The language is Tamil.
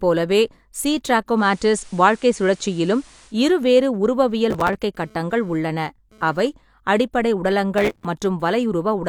போலவே, சி. ட்ராகோமாடிஸ் வாழ்க்கைச் சுழற்சியிலும் இருவேறு உருவவியல் வாழ்க்கைக் கட்டங்கள் உள்ளன, அவை அடிப்படை உடலங்கள் மற்றும் வலையுருவ